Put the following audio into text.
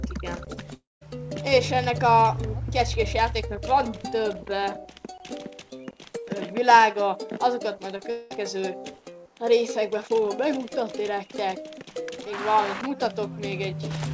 igen. És ennek a kecskés játéknak van több világa, azokat majd a következő a részekbe fogom bemutatni nektek. Még valamit mutatok, még egy...